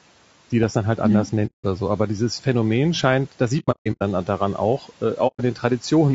die das dann halt anders ja. nennt oder so. Aber dieses Phänomen scheint, da sieht man eben dann daran auch, äh, auch den Traditionen